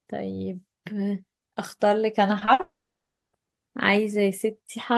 طيب اختار لك انا حرف عايزة يا ستي